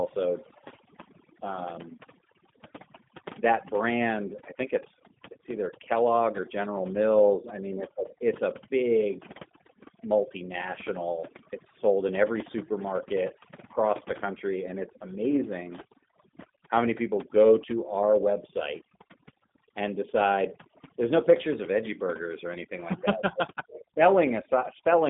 also, um, that brand. I think it's it's either Kellogg or General Mills. I mean, it's a, it's a big multinational. It's sold in every supermarket across the country, and it's amazing how many people go to our website and decide there's no pictures of veggie burgers or anything like that. spelling aside, spelling